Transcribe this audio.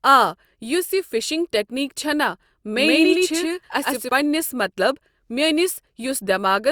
آ یُس یہِ فشنٛگ ٹٮ۪کنیٖک چھَ نہ مینلی چھِ اسہِ پننس مطلب میٲنس یُس دٮ۪ماغس